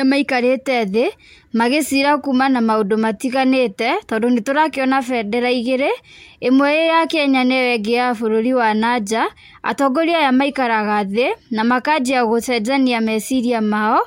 maikarĩte thĩ, magĩciira kũmana na maũndũ matiganĩte tondũ nĩ tũrakĩona bendera igĩrĩ, ĩmwe ĩĩ ya Kenya na ĩyo ingĩ ya bũrũri wa na nja, atongoria aya maikaraga thĩ, na makanjia gũcenjania meciria mao,